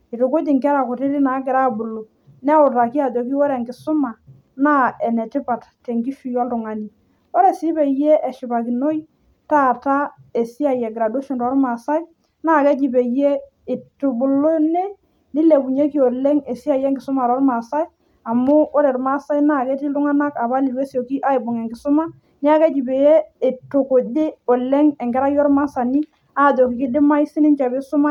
nitukuj enkera kutiti nagira abulu ajoki ore enkisuma naa enetipat tenkishui oltung'ani ore sii pee eshipakinoi taata esiai ee graduation too ormaasai naa keji peyie etubulinu nilepunyieki oleng esiai enkisuma too irmaasai amu ore irmaasai ketii iltung'ana leitu apa esioki aibung enkisuma neeku keeji pee eitukuji oleng enkerai ormaasani ajooki kidimayu siniche